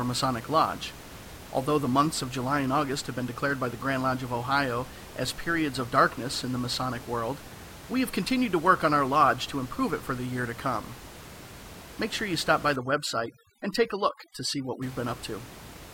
Masonic Lodge. Although the months of July and August have been declared by the Grand Lodge of Ohio as periods of darkness in the Masonic world, we have continued to work on our lodge to improve it for the year to come. Make sure you stop by the website and take a look to see what we've been up to.